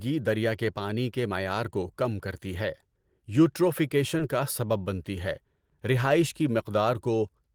دریا کے پانی کے معیار کو کم کرتی ہے، یوٹروفیکیشن کا سبب بنتی ہے، رہائش کی مقدار کو